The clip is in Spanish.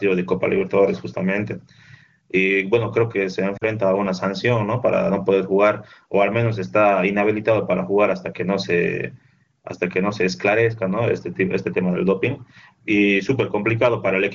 de Copa Libertadores, justamente y bueno, creo que se enfrenta a una sanción, ¿no? Para no poder jugar, o al menos está inhabilitado para jugar hasta que no se, hasta que no se esclarezca, ¿no? Este, este tema del doping. Y súper complicado para el